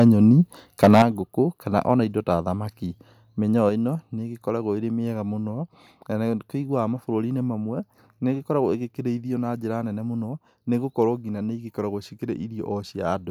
nyoni kana ngũkũ ina indo ta thamaki. Mĩnyoo ĩno nĩkoragwo ĩrĩ mĩega mũno na nĩtũiguaga mabũrũri mamwe nĩkoragwo ithikĩrĩirwe na njĩra nene mũno nĩgũkorwo tondũ ikoragwo nginya irio cia andũ.